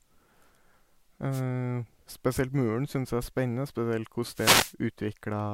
Spesielt muren syns jeg er spennende, spesielt koss det utvikla